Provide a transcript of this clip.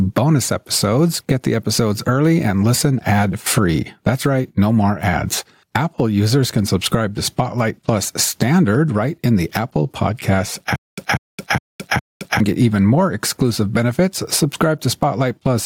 bonus episodes, get the episodes early, and listen ad free. That's right, no more ads. Apple users can subscribe to Spotlight Plus Standard right in the Apple Podcasts app. get even more exclusive benefits, subscribe to Spotlight Plus